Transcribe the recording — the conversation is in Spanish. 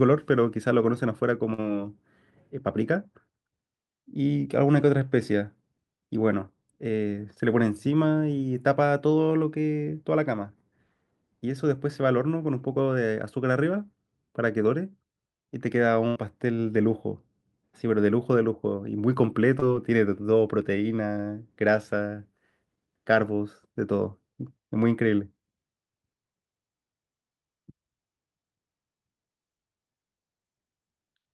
color, pero quizás lo conocen afuera como eh, paprika, y alguna que otra especia. Y bueno, eh, se le pone encima y tapa todo lo que, toda la cama. Y eso después se va al horno con un poco de azúcar arriba para que dore y te queda un pastel de lujo. Sí, pero de lujo, de lujo. Y muy completo, tiene de todo, proteína, grasa, carbos, de todo. Es muy increíble.